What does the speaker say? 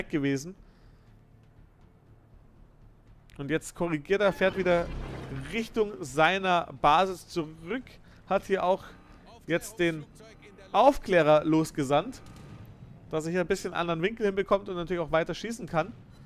weg gewesen. Und jetzt korrigiert er, fährt wieder Richtung seiner Basis zurück. Hat hier auch jetzt den Aufklärer losgesandt, dass er hier ein bisschen anderen Winkel hinbekommt und natürlich auch weiter schießen kann.